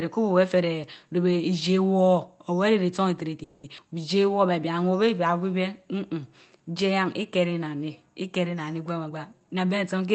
ikubu weh feh reh ribii ijie woor, weh reh ri isan riteriteh bijie woor, behbian woor beh yah ubehbien nmm mmn, ijie yen ikeh reh nnaan neh, ikeh reh nnaan neh gban gban gban. nnaa benson